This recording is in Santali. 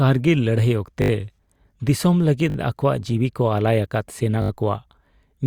ᱠᱟᱨᱜᱤᱞ ᱞᱟᱹᱲᱦᱟᱹᱭ ᱚᱠᱛᱮ ᱫᱤᱥᱚᱢ ᱞᱟᱹᱜᱤᱫ ᱟᱠᱚᱣᱟᱜ ᱡᱤᱣᱤ ᱠᱚ ᱟᱞᱟᱭ ᱟᱠᱟᱫ ᱥᱮᱱᱟ ᱠᱚᱣᱟᱜ